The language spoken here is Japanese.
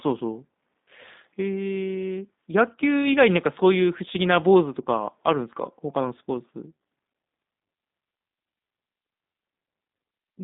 そうそう。へえ、野球以外になんかそういう不思議な坊主とかあるんですか他のスポーツ